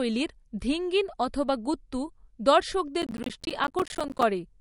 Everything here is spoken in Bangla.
‘ধীঙ্গিণ’ অথবা ‘গুত্তু' দর্শকদের দৃষ্টি আকর্ষণ করে।